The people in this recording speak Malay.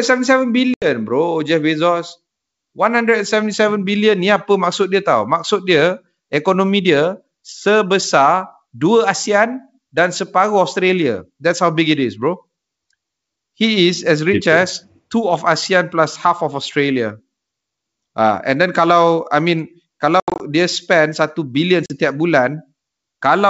177 billion bro Jeff Bezos. 177 billion ni apa maksud dia tahu? Maksud dia ekonomi dia sebesar dua ASEAN dan separuh Australia. That's how big it is, bro. He is as rich yeah. as two of ASEAN plus half of Australia. Ah, uh, and then kalau I mean kalau dia spend 1 billion setiap bulan, kalau